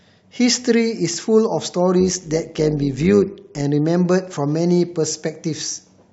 history is full of stories that can be viewed and remembered from many perspectives